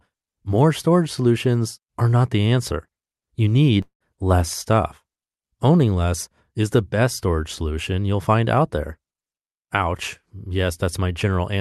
more storage solutions are not the answer. You need less stuff. Owning less is the best storage solution you'll find out there. Ouch. Yes, that's my general